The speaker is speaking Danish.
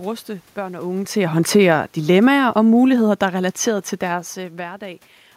ruste børn og unge til at håndtere dilemmaer og muligheder, der er relateret til deres øh, hverdag.